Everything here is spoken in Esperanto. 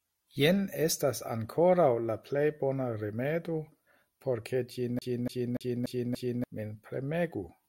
Jen estas ankoraŭ la plej bona rimedo, por ke ĝi min premegu.